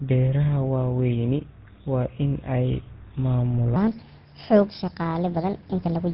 Beeraha waaweyni waa in ay maamulaan xoog shaqaale badan inta lagu